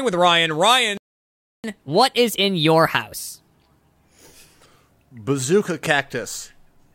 with Ryan. Ryan, what is in your house? Bazooka cactus.